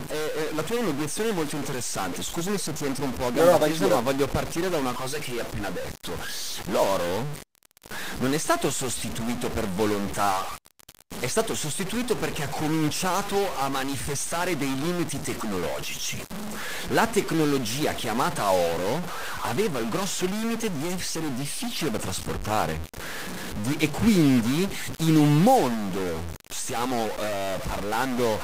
Eh, eh, la tua è un'obiezione molto interessante. Scusami se ti entro un po' a gamba no, no, tesa, ma voglio partire da una cosa che hai appena detto. L'oro non è stato sostituito per volontà, è stato sostituito perché ha cominciato a manifestare dei limiti tecnologici. La tecnologia chiamata oro aveva il grosso limite di essere difficile da trasportare. Di, e quindi in un mondo, stiamo eh, parlando